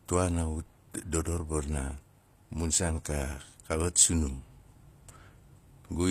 tuwa nagu dodor wana mun saan kawak sunum. Ga